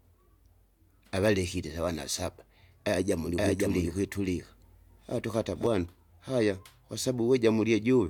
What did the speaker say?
avalekilese avana saba, ajamulie ukwitulika, atukata haya kwasabau wijamulie juve